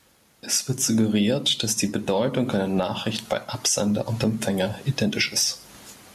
Es wird suggeriert, dass die Bedeutung einer Nachricht bei Absender und Empfänger identisch ist.